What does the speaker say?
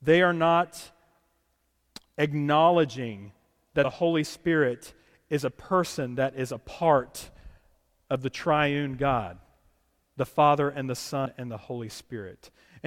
They are not acknowledging that the Holy Spirit is a person that is a part of the triune God, the Father and the Son and the Holy Spirit.